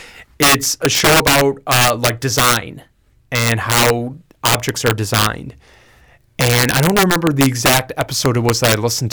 It's a show about uh, like design and how objects are designed. And I don't remember the exact episode it was that I listened